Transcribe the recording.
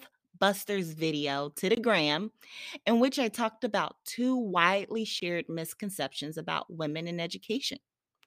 Mythbusters video to the gram in which I talked about two widely shared misconceptions about women in education.